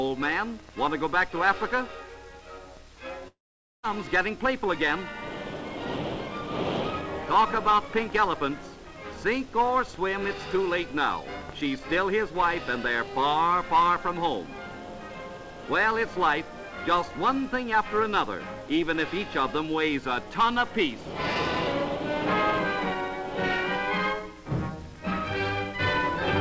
old man? Want to go back to Africa? comes, getting playful again. Talk about pink elephants. Sink or swim, it's too late now. She's still his wife, and they're far, far from home. Well, it's life, just one thing after another, even if each of them weighs a ton apiece.